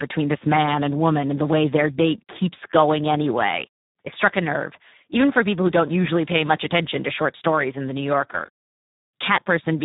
between this man and woman and the way their date keeps going anyway. It struck a nerve, even for people who don't usually pay much attention to short stories in The New Yorker. Cat Person